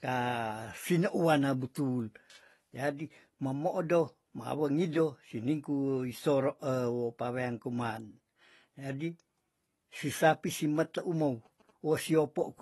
ka sineuana butul, jadi memodo mawengido siningku isoro wo pareng kuman, jadi sisapi si mete umou wosiopo